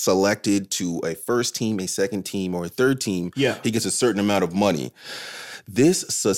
selected to a first team, a second team, or a third team, yeah. he gets a certain amount of money this